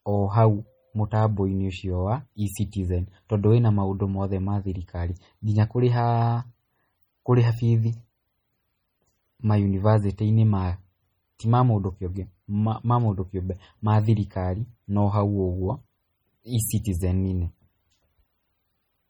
o hau mũtambo-inĩ ũcio wa E-Citizen tondũ wĩna maũndũ mothe ma thirikari. Nginya kũrĩha fees ma yunibacĩtĩ-inĩ ti ma mũndũ kĩũmbe, ma thirikari no hau ũguo E-Citizen-inĩ.